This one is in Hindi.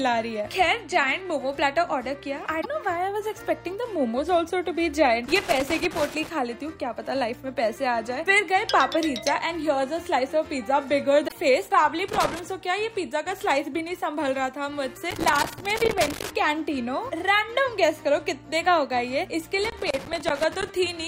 आ रही है खैर जायंट मोमो प्लेटर ऑर्डर किया I know why I was expecting the momos also to be giant ये पैसे की पोटली खा लेती हूँ क्या पता लाइफ में पैसे आ जाए फिर गए पापा pizza and here's a slice of pizza bigger face family problem हो क्या ये पिज्जा का स्लाइस भी नहीं संभल रहा था मुझसे लास्ट में we went to Cantino random guess करो कितने का होगा ये इसके के लिए पेट में जगह तो थी नहीं